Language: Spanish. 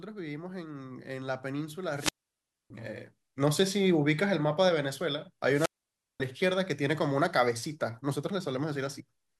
vivimos en, en la península En, eh, no sé si ubicas el mapa de Venezuela. Hay la izquierda que tiene como una cabecita. Nosotros le solemos decir así.